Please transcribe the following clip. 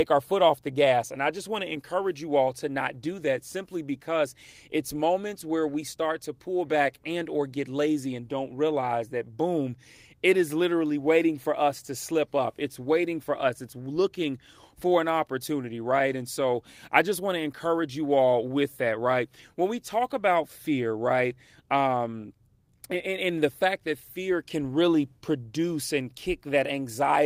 our foot off the gas. And I just want to encourage you all to not do that simply because it's moments where we start to pull back and or get lazy and don't realize that boom, it is literally waiting for us to slip up. It's waiting for us. It's looking for an opportunity, right? And so I just want to encourage you all with that, right? When we talk about fear, right? Um, and, and, the fact that fear can really produce and kick that anxiety